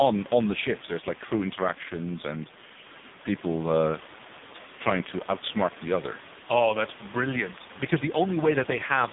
on on the ships. There's like crew interactions and people uh, trying to outsmart the other. Oh, that's brilliant. Because the only way that they have